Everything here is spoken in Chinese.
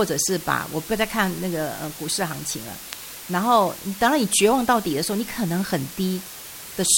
者是把我不再看那个股市行情了。然后当然，你绝望到底的时候，你可能很低的时